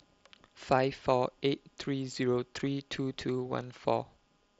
five four eight three Zero three two two one four